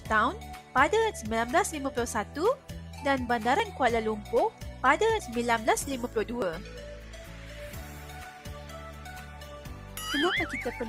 Georgetown pada 1951 dan Bandaran Kuala Lumpur pada 1952. Kenapa kita perlu